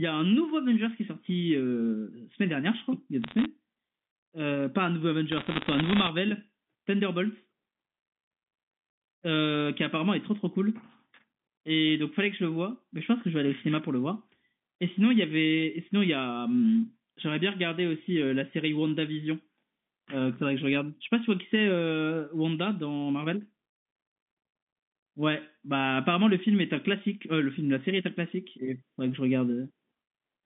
y a un nouveau Avengers qui est sorti euh, semaine dernière, je crois, il y a deux semaines. Euh, pas un nouveau Avengers, n'importe quoi, un nouveau Marvel, Thunderbolt, euh, qui apparemment est trop trop cool. Et donc, fallait que je le voie. Mais je pense que je vais aller au cinéma pour le voir. Et sinon, il y avait. et sinon, il y a. hum, J'aimerais bien regarder aussi euh, la série WandaVision. Euh, que faudrait que je regarde. Je sais pas si tu vois qui c'est euh, Wanda dans Marvel. Ouais, bah apparemment le film est un classique. Euh, le film, la série est un classique. Et faudrait que je regarde. euh.